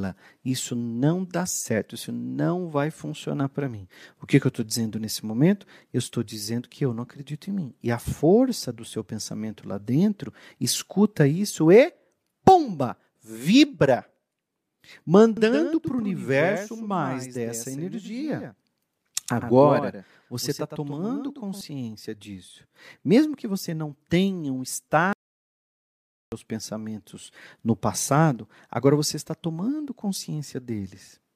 Isso não dá certo. Isso não vai funcionar para mim. O que, que eu estou dizendo nesse momento? Eu estou dizendo que eu não acredito em mim. E a força do seu pensamento lá dentro escuta isso e pomba, vibra, mandando para o universo mais dessa energia. Agora, você está tomando consciência disso. Mesmo que você não tenha um estado seus pensamentos no passado, agora você está tomando consciência deles.